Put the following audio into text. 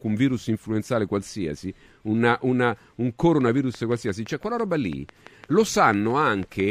un virus influenzale qualsiasi, una, una, un coronavirus qualsiasi, cioè quella roba lì lo sanno anche